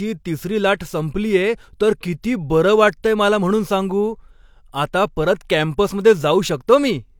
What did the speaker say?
तिसरी लाट संपलीये तर किती बरं वाटतंय मला म्हणून सांगू. आता परत कॅम्पसमध्ये जाऊ शकतो मी.